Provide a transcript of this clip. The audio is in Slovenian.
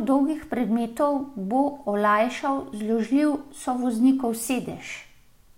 dolgih predmetov bo olajšal zložljiv sovoznikov sedež.